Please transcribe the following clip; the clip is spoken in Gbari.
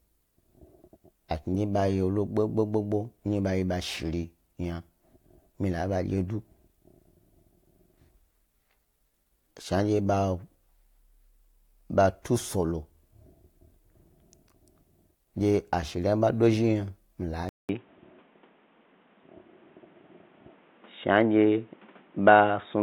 akni dye ba yolo gbo-gbo-gbo dye ba yi ba shiri yna mi ye mi la ba dye du, shni dye tu sala dye a sheri hna ba do zhi yna, mi la dye shnadye ba zna